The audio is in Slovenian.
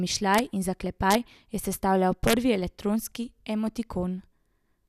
pomišljaj in zaklepaj je sestavljal prvi elektronski emotikon.